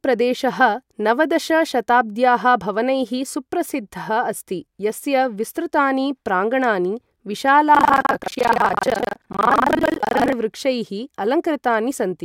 प्रदेशः नवदश शताब्द्याः भवनैः सुप्रसिद्धः अस्ति, यस्य विस्तृतानि प्राङ्गणानि, विशालाः कक्ष्याः च मार्बल् अर्ण वृक्षैः अलङ्कृता्नि सन्ति।